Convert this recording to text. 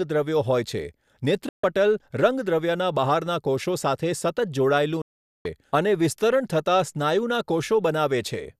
રંગદ્રવ્યો હોય છે, નેત્રપટલ રંગદ્રવ્યના બહારના કોશો સાથે સતત જોડાયેલું અને વિસ્તરણ થતા સ્નાયુના કોશો બનાવે છે.